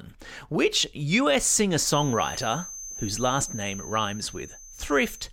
Which US singer songwriter, whose last name rhymes with Thrift,